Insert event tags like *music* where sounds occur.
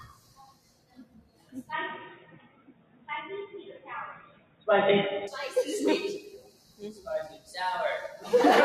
Spicy sweet. *laughs* Spicy sour.